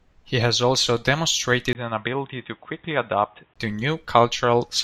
He has also demonstrated an ability to quickly adapt to new cultural